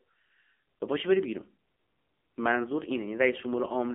و باشی بری بیرون منظور اینه این رئیس جمهور آمریکا